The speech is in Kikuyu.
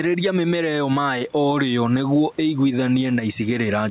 Itĩrĩria mĩmera ĩyo maĩĩ o rĩo nĩguo ĩiguithanie na icigĩrĩra